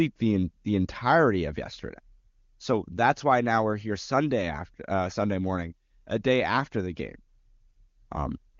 the the entirety of yesterday. So that's why now we're here Sunday after uh, Sunday morning, a day after the game. Um,